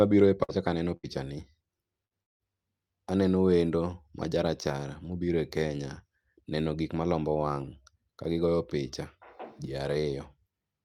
Gimabiro e pacha kaneno picha ni, aneno wendo ma jarachar, obiro e Kenya neno gik malombo wang' kagigoyo picha ji ariyo.